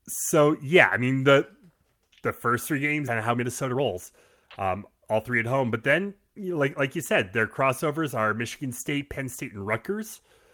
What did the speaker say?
so, yeah, I mean, the the first three games kind of how Minnesota rolls, um, all three at home. But then, like like you said, their crossovers are Michigan State, Penn State, and Rutgers.